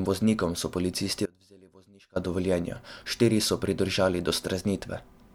voznikom so policisti dovoljenja, štiri so pridržali do streznitve.